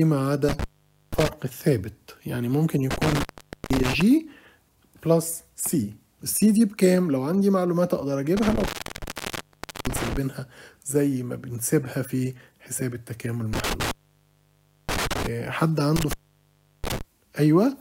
فيما عدا الفرق الثابت يعني ممكن جي بلس سي السي دي بكام لو عندي معلومات اقدر اجيبها سايبينها زي ما بنسيبها في حساب التكامل آه، حد عنده ايوه